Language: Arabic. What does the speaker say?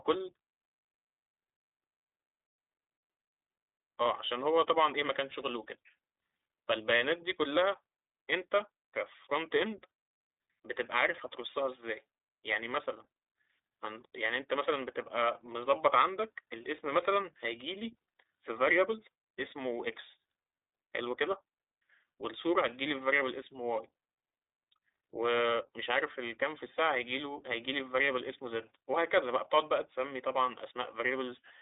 فكل اه عشان هو طبعا ايه مكان شغله وكده فالبيانات دي كلها انت كفرونت اند بتبقى عارف هترصها ازاي يعني مثلا عن- يعني انت مثلا بتبقى مظبط عندك الاسم مثلا هيجيلي في variable اسمه x حلو كده والصورة هتجيلي في variable اسمه y ومش عارف الكام في الساعة هيجيله هيجيلي في variable اسمه z وهكذا بقى بتقعد بقى تسمي طبعا اسماء variables